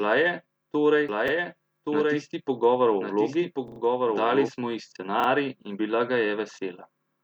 je, torej, na tisti pogovor o vlogi, dali smo ji scenarij in bila ga je vesela.